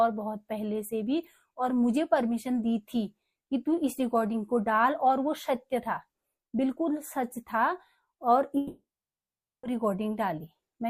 बहुत पहले से भी और मुझे परमिशन दी थी कि तू इस रिकॉर्डिंग को डाल और वो सत्य था बिल्कुल सच था और रिकॉर्डिंग डाली मैं